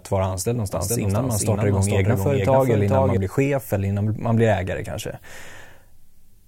vara anställd någonstans innan man startar igång egna företag eller innan man blir chef eller innan man blir ägare kanske.